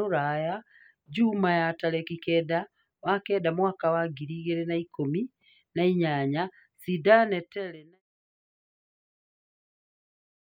Rũraya Njuma ya tarĩki kenda wa kenda mwaka wa ngiri igĩrĩ na ikũmi na inyanya:Zidane, Terry, Neves, Griezmann,